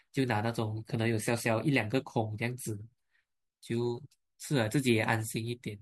就拿那种可能有小小一两个孔这样子，就是啊，自己也安心一点